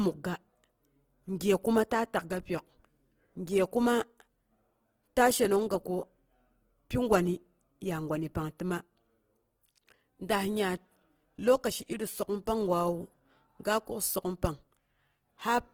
mukga gye kuma ta takga, pyok, gye kuma ta əhenongo ko pi gwani ya gwani pang təma. Daas yaat lokaci iri sok'ung panggwawu, ga kuk sok'ung pang ha